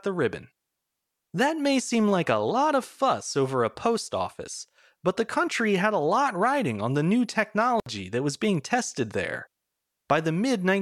the ribbon. That may seem like a lot of fuss over a post office, but the country had a lot riding on the new technology that was being tested there. By the mid